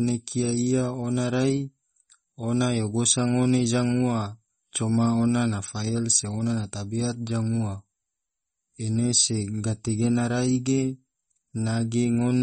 ngone kia ia ona rai ona yo gosa ngone jang ua, coma ona na fael se ona tabeat jang ua ene se gate gena rai ge nage ngone